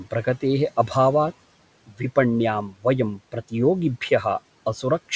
प्रगतेः अभावात् विपण्यां वयं प्रतियोगिभ्यः असुरक्षतां